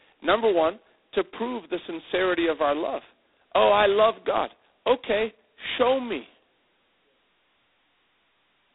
number 1 to prove the sincerity of our love. Oh, I love God. Okay, show me.